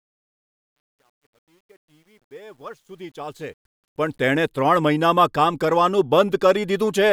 તમે મને ગેરંટી આપી હતી કે ટીવી બે વર્ષ સુધી ચાલશે પણ તેણે ત્રણ મહિનામાં કામ કરવાનું બંધ કરી દીધું છે!